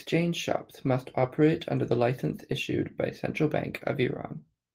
Exchange shops must operate under the licenses issued by Central Bank of Iran.